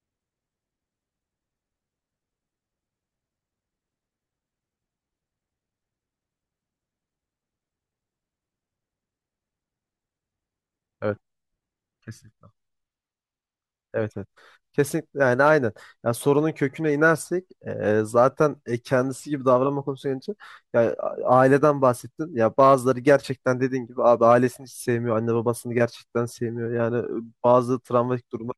Evet. Kesin. Evet evet. Kesinlikle yani aynen. Ya sorunun köküne inersek e, zaten e, kendisi gibi davranma konusuna gelince ya a- aileden bahsettin. Ya bazıları gerçekten dediğin gibi abi ailesini hiç sevmiyor, anne babasını gerçekten sevmiyor. Yani e, bazı travmatik durumlar